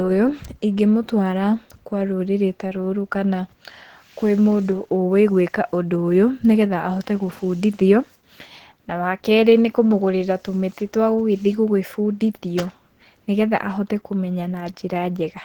ũyũ, ingĩmũtwara kwa rũrĩrĩ ta rũrũ, kana kwĩ mũndũ ũĩ gwĩka ũndũ ũyũ nĩgetha ahote gũbundithio. Wakerĩ nĩ kũmũgũrĩra tũmĩtĩ twa gũgĩthiĩ gũgĩbundithio nĩgetha ahote kũmenya na njĩra njega.